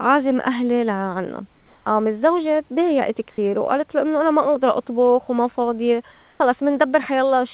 عازم أهلي لا عنّا آم الزّوجة ادّايئت كتير وآلتلو إنّو أنا ما آدرى أطبُخ وما فاضية خلص مندبّر حيلّا